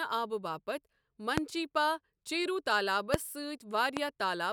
آبہٕ باپتھ منچیپا چیروو تالابَس سۭتۍ واریٛاہ تالاب